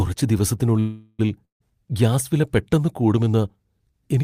കുറച്ച് ദിവസത്തിനുള്ളിൽ ഗ്യാസ് വില പെട്ടന്ന് കൂടുമെന്ന്